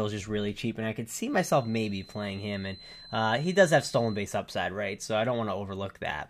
is just really cheap, and I could see myself maybe playing him. And uh, he does have stolen base upside, right? So I don't want to overlook that.